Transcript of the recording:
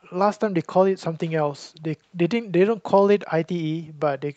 last time they call it something else they they didn't they don't call it I_T_E but they